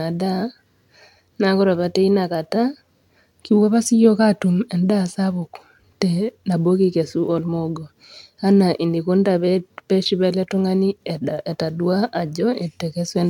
enadaa na ore apa tinakata kipuo apa siyiok atum endaa sapuk anaa enikunita peshipa eletungani etadua ajo etekesua